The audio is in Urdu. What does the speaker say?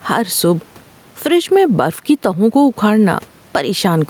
ہر صبح فریج میں برف کی تہوں کو اکھاڑنا پریشان